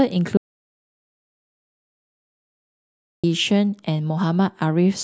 include Yi Sheng and Mohammad Arif